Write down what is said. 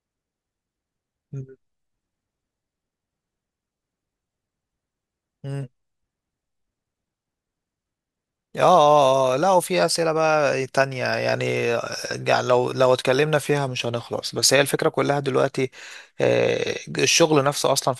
مم. مم. اه اه اه لا وفي أسئلة بقى تانية يعني آه، يعني لو لو اتكلمنا فيها مش هنخلص بس هي الفكرة كلها دلوقتي آه، الشغل نفسه أصلا في